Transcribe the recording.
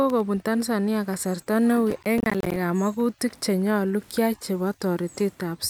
kokobuun Tanzania kasarta neuy en ng'alek ab makutiik chenyalu kyai chebo toreteed ak